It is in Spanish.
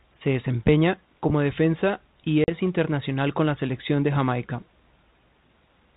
Se desempeña como defensa y es internacional con la selección de Jamaica.